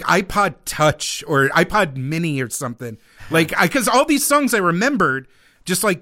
iPod Touch or iPod Mini or something. Like, because all these songs I remembered, just like